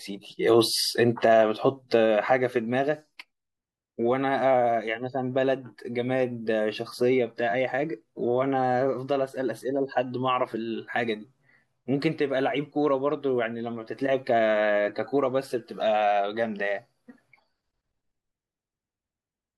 سيدي بص انت بتحط آه، حاجه في دماغك وانا آه، يعني مثلا بلد جماد آه، شخصيه بتاع اي حاجه وانا افضل اسال اسئله لحد ما اعرف الحاجه دي ممكن تبقى لعيب كوره برضو يعني لما بتتلعب ك- ككوره بس بتبقى جامده يعني